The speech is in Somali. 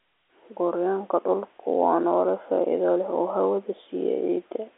Gooryaanka dhulku waa noole faa'iido leh oo hawada siiya ciidda.